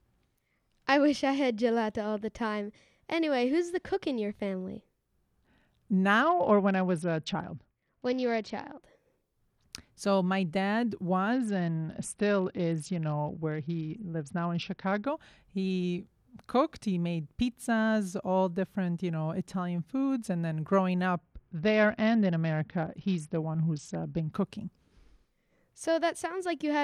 I wish I had gelato all the time. Anyway, who's the cook in your family? Now or when I was a child? When you were a child. So my dad was and still is, you know, where he lives now in Chicago. He cooked, he made pizzas, all different, you know, Italian foods. And then growing up there and in America, he's the one who's uh, been cooking. So that sounds like you had